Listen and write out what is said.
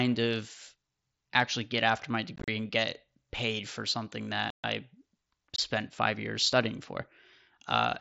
of actually get after my degree and get paid for something that i spent five years studying for uh,